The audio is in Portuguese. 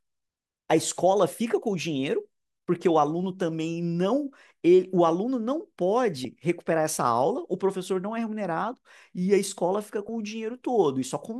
A escola fica com o dinheiro, porque o aluno também não, ele- o aluno não pode recuperar essa aula, o professor não é remunerado e a escola fica com o dinheiro todo. Isso